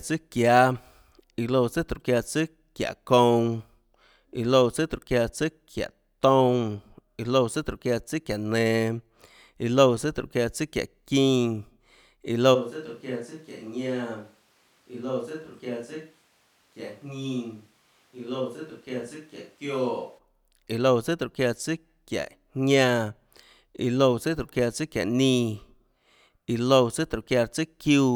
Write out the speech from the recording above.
tsùâ çiáâ, iã loúã tsùàtróhå çiáã tsùâ çiáhå kounã. iã loúã tsùàtróhå çiáã tsùâ çiáhå toúnâ. iã loúã tsùàtróhå çiáã tsùâ çiáhå nenå, iã loúã tsùàtróhå çiáã tsùâ çiáhå çínã, iã loúã tsùàtróhå çiáã tsùâ çiáhå ñánã, iã loúã tsùàtróhå çiáã tsùâ çiáhå jñínã. iã loúã tsùàtróhå çiáã tsùâ çiáhå çioè. iã loúã tsùàtróhå çiáã tsùâ çiáhå jñánã. iã loúã tsùàtróhå çiáã tsùâ çiáhå ñínâ. iã loúã tsùà tróhå çiáã tsùâ çiúã